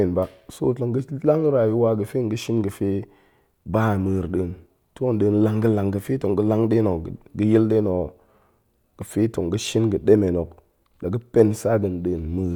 ba, so tong ga̱ lang rayuwa ga̱fe nga̱ shin ga̱fe ba ma̱a̱r nɗin. to nɗin lang ga̱ lang ga̱fe tong ga̱ lang nɗena̱ ho. ga̱yil nɗe no, ga̱fe tong ga̱ shin ga̱ ɗemen hok. la ga̱ pen sa ga̱ nɗin ma̱a̱r,